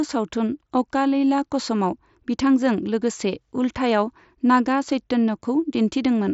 सावथुन अ'का लैला क'समाव बिथांजों लोगोसे उल्थायाव नागा चैतन्यखौ दिन्थिदोंमोन।